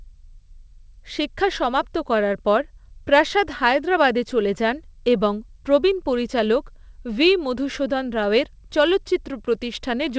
শিক্ষা সমাপ্ত করার পর, প্রসাদ হায়দ্রাবাদে চলে যান এবং প্রবীণ পরিচালক ভি. মধুসূধন রাওয়ের চলচ্চিত্র প্রতিষ্ঠানে